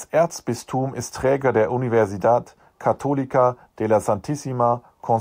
Erzbistum ist Träger der Universidad Católica de la Santísima